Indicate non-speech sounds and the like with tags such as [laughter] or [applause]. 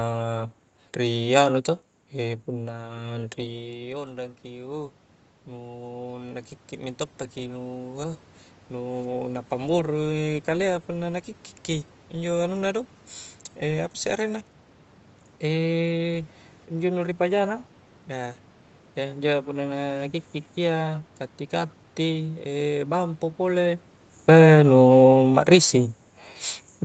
ri anu to [hesitation] punna ri ondang ki ouh nu na kikki mento paki nu [hesitation] nu na pammoro i kalea punna na kikki ki, injo anunna do [hesitation] apasse arenna [hesitation] injo nu ri pajana [hesitation] iyanjoa punna na kikki ki iya, katti-katti [hesitation] bampo pole beuh nu makrisi